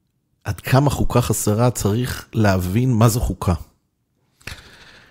עד כמה חוקה חסרה, צריך להבין מה זו חוקה.